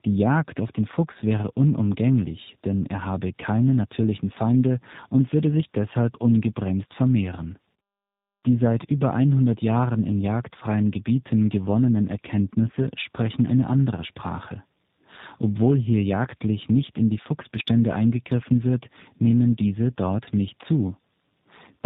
die Jagd auf den Fuchs wäre unumgänglich, denn er habe keine natürlichen Feinde und würde sich deshalb ungebremst vermehren. Die seit über 100 Jahren in jagdfreien Gebieten gewonnenen Erkenntnisse sprechen eine andere Sprache. Obwohl hier jagdlich nicht in die Fuchsbestände eingegriffen wird, nehmen diese dort nicht zu.